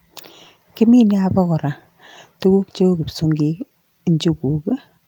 Kimine obo kora tukuk cheu kipsiong'ik, njuguk